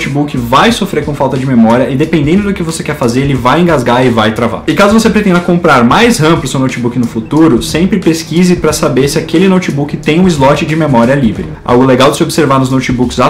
notebook vai sofrer com falta de memória e dependendo do que você quer fazer, ele vai engasgar e vai travar. E caso você pretenda comprar mais RAM para o seu notebook no futuro, sempre pesquise para saber se aquele notebook tem um slot de memória livre. Algo legal de se observar nos notebooks